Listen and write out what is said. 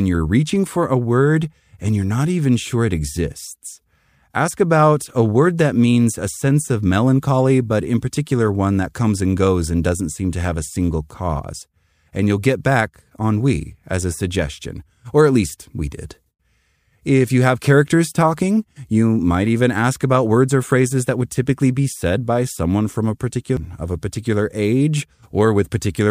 you're reaching for a word and you're not even sure it exists. Ask about a word that means a sense of melancholy, but in particular one that comes and goes and doesn't seem to have a single cause. And you'll get back ennui as a suggestion, or at least we did. If you have characters talking, you might even ask about words or phrases that would typically be said by someone from a particular region, of a particular age, or with particular